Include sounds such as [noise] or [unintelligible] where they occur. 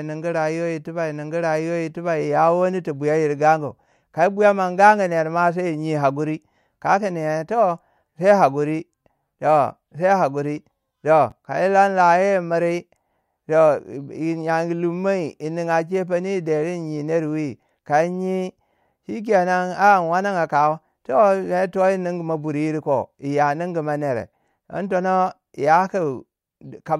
yi ningu rayuwa yir tiba yi ningu rayuwa yir tiba ya wani tu buyayir gangu. Ka yi buyaman gangu ner ma sai yi nyiu hakuri. Kau kun eh. toh sai hakuri toh ka yi lan la yi miri. toh yi yang lumoi. yi ninga shepene yi derui yi nyiu ner wi. ka yi nyiu, shikenan a- a in wananga kawu [unintelligible] yi ya ningu ma nere. Don tono yaku. ka